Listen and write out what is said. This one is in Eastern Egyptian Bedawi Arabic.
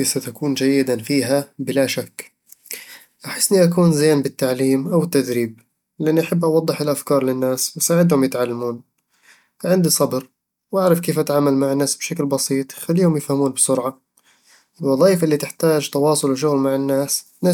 ستكون جيدًا فيها بلا شك؟ أحسني أكون زين بـ التعليم أو التدريب، لأني أحب أوضح الأفكار للناس وأساعدهم يتعلمون عندي صبر وأعرف كيف أتعامل مع الناس بشكل بسيط ويخليهم يفهمون بسرعة الوظايف اللي تحتاج تواصل وشغل مع الناس